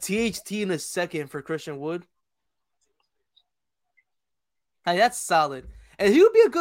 THT in a second for Christian Wood. Like, that's solid, and he would be a good